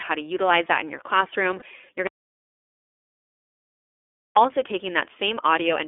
how to utilize that in your classroom, you're going also taking that same audio and